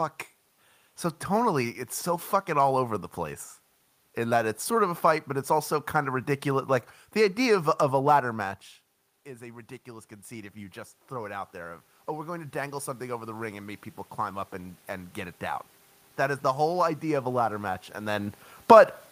fuck. So tonally, it's so fucking all over the place. In that it's sort of a fight, but it's also kind of ridiculous. Like the idea of, of a ladder match is a ridiculous conceit if you just throw it out there of oh we're going to dangle something over the ring and make people climb up and and get it down that is the whole idea of a ladder match and then but